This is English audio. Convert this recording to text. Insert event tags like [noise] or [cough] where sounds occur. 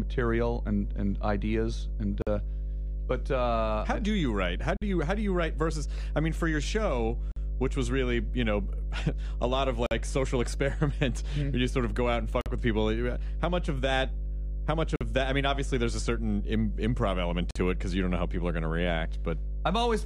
material and and ideas and. Uh, but uh, how do you write? How do you how do you write versus? I mean, for your show, which was really you know [laughs] a lot of like social [laughs] experiment mm-hmm. where you sort of go out and fuck with people. How much of that how much of that? I mean, obviously, there's a certain Im- improv element to it because you don't know how people are going to react. But I've always